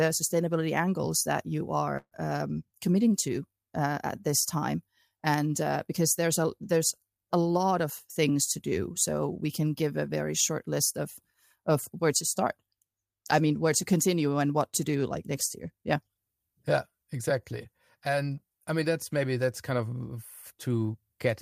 sustainability angles that you are um, committing to uh, at this time and uh, because there's a there's a lot of things to do so we can give a very short list of of where to start i mean where to continue and what to do like next year yeah yeah exactly and i mean that's maybe that's kind of to get